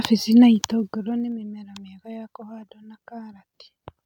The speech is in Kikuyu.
Kabeci na itũngũrũ nĩmĩmera mĩega ya kũhandanĩrio na karati,